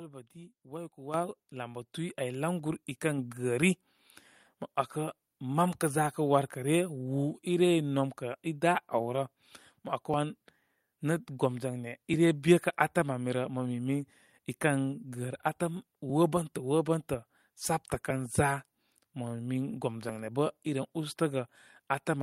kolbadi waykuwa, lamba tu ay layguru i kən gəri, mə 'wakə' mam kə za kə warkə ryə, wuw i ren nomkə' i da' a'wrə. Mə 'wakə 'wangomzwayne, ire bekə' atəm ami rə. Mə mimin i kən gərə atəm, wobəntə' wobatuntə', tsapta kəza, mə mimin gomzwayne bə' i ren ustəgə. at əm